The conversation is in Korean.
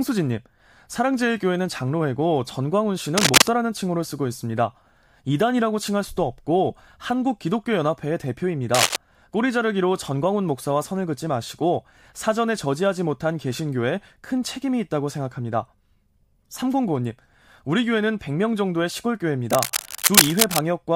송수진님, 사랑제일교회는 장로회고 전광훈 씨는 목사라는 칭호를 쓰고 있습니다. 이단이라고 칭할 수도 없고 한국기독교연합회의 대표입니다. 꼬리 자르기로 전광훈 목사와 선을 긋지 마시고 사전에 저지하지 못한 개신교에 큰 책임이 있다고 생각합니다. 3095님, 우리 교회는 100명 정도의 시골교회입니다. 주 2회 방역과